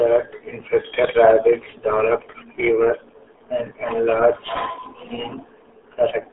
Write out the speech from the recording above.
that infected rabbits developed fever and enlarged spleen,